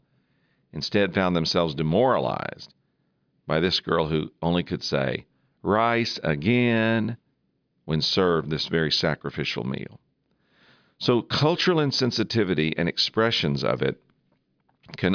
instead found themselves demoralized by this girl who only could say, Rice again, when served this very sacrificial meal. So, cultural insensitivity and expressions of it can